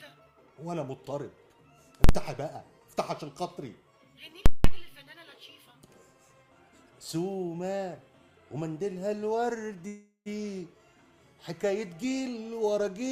وانا مضطرب افتحي بقى افتح عشان خاطري غني لي حاجة للفنانة لطيفة سوما ومنديلها الوردي حكاية جيل ورا